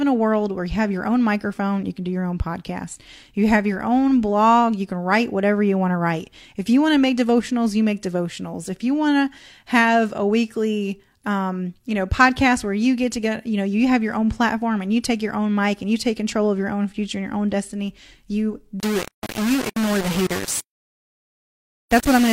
in a world where you have your own microphone, you can do your own podcast, you have your own blog, you can write whatever you want to write. If you want to make devotionals, you make devotionals. If you want to have a weekly um, you know, podcast where you get to get, you know, you have your own platform and you take your own mic and you take control of your own future and your own destiny, you do it. But you ignore the haters. That's what I'm going